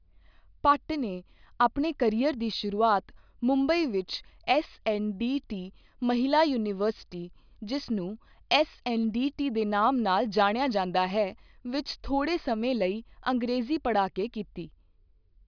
ਭੱਟ ਨੇ ਆਪਣੇ ਕਰੀਅਰ ਦੀ ਸ਼ੁਰੂਆਤ ਮੁੰਬਈ ਵਿੱਚ ਐੱਸਐੱਨਡੀਟੀ ਮਹਿਲਾ ਯੂਨੀਵਰਸਿਟੀ, ਜਿਸ ਨੂੰ ਐੱਸਐੱਨਡੀਟੀ ਦੇ ਨਾਮ ਨਾਲ ਜਾਣਿਆ ਜਾਂਦਾ ਹੈ, ਵਿੱਚ ਥੋੜ੍ਹੇ ਸਮੇਂ ਲਈ ਅੰਗਰੇਜ਼ੀ ਪੜ੍ਹਾ ਕੇ ਕੀਤੀ।